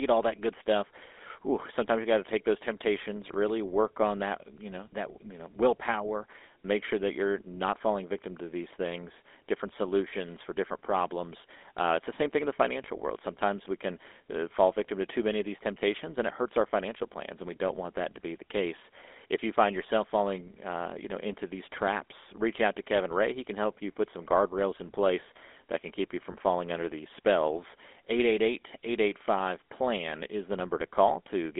eat all that good stuff. Ooh, sometimes you gotta take those temptations, really work on that, you know, that you know, willpower, make sure that you're not falling victim to these things, different solutions for different problems. Uh, it's the same thing in the financial world. Sometimes we can uh, fall victim to too many of these temptations and it hurts our financial plans, and we don't want that to be the case. If you find yourself falling uh, uh, you know, into these traps. Reach out to Kevin Ray. He can help you put some guardrails in place that can keep you from falling under these spells. 888-885-PLAN is the number to call to get